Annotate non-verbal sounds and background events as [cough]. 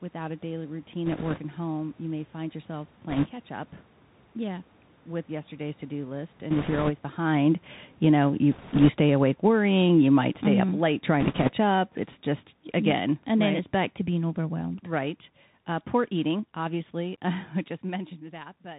Without a daily routine at work and home, you may find yourself playing catch up. Yeah. With yesterday's to-do list, and if you're always behind, you know you you stay awake worrying. You might stay mm-hmm. up late trying to catch up. It's just again, yeah. and then right? it's back to being overwhelmed. Right. Uh, poor eating, obviously. [laughs] I just mentioned that, but